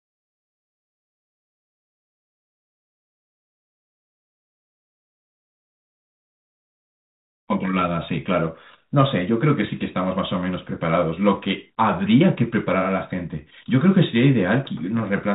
Controlada, sí, claro. No sé, yo creo que sí que estamos más o menos preparados. Lo que habría que preparar a la gente. Yo creo que sería ideal que nos